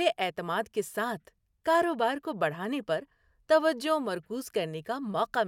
اعتماد کے ساتھ کاروبار کو بڑھانے پر توجہ مرکوز کرنے کا موقع